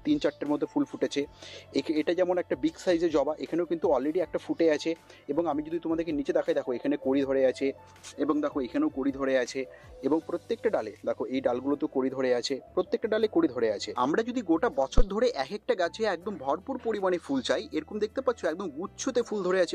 তিন চারটের মধ্যে ফুল ফুটেছে এটা যেমন একটা বিগ সাইজের জবা এখানেও কিন্তু অলরেডি একটা ফুটে আছে এবং আমি যদি তোমাদেরকে নিচে দেখাই দেখো এখানে কড়ি ধরে আছে এবং দেখো এখানেও কড়ি ধরে আছে এবং প্রত্যেকটা ডালে দেখো এই ডালগুলো তো কড়ি ধরে আছে প্রত্যেকটা ডালে কড়ি ধরে আছে আমরা যদি গোটা বছর ধরে এক একটা গাছে একদম ভরপুর পরিমাণে ফুল চাই এরকম দেখতে পাচ্ছ একদম গুচ্ছতে ফুল ধরে আছে